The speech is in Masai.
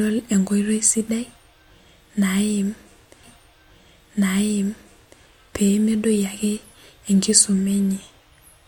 enkoitoi sidai naim pemedoyio ake enkisuma enye.